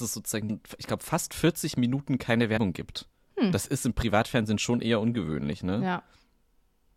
es sozusagen ersten, ich glaube, fast 40 Minuten keine Werbung gibt. Hm. Das ist im Privatfernsehen schon eher ungewöhnlich, ne? Ja.